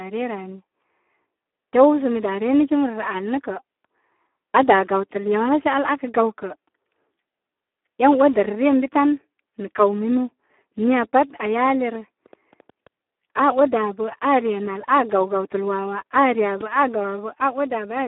daa re rə ani. Tew sə mi daa re nə' kim rərə ali nə' kə', aa daa gawtəl yawase al aa kə' gawkə' en odərə ryə ən bi tan nə' kaw minu. Niya pat aa yale rə. A'a' odə abə, āā re nə al, āā gaw gawtəl wawa, āā re abə aa gaw abə aa odə abə āā